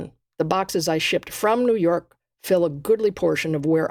the boxes I shipped from New York fill a goodly portion of where I